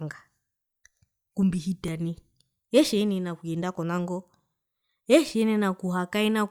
kumbihita nai hetjenena okuyenda konango hetjenena okuhakaena